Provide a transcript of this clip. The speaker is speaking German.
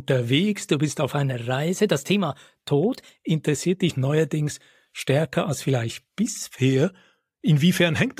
unterwegs, du bist auf einer Reise. Das Thema Tod interessiert dich neuerdings stärker als vielleicht bisher. Inwiefern hängt